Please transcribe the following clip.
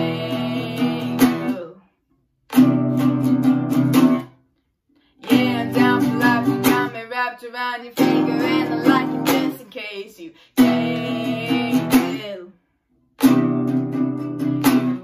Zango. Oh. Yeah, I'm down for life. You got me wrapped around your finger and the lock just in case you came.